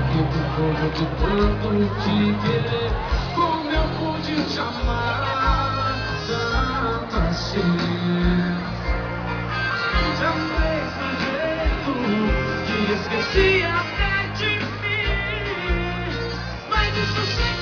Porque tu como de tanto te querer Como eu pude te amar